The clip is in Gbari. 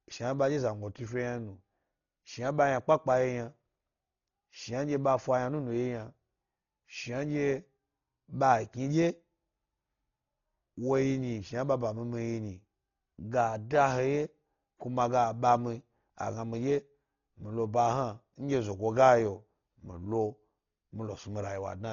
shnanbadye zangoti fio yna, ɓa yna nunu yi yna. Shnandye ɓa eko ɗye wo yi n, shnandye ɓa ba mimi yi n, ga da he wye, kuma ga pa mi a gna mi dye mi lo ba hna, nɗye zogo ga yi o gi mi lo mi lo snu zama lo dnan.